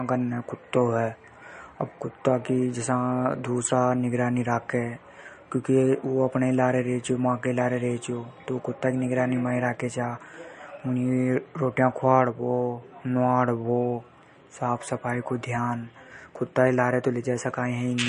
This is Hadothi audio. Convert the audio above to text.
ने कुत्तों है तो वो माके लार रैचो। ऊणी नहलाबो, रोटी खिलाबो, उकी साफ सफाई। कुत्ता हे लार तो लेजा नी सका।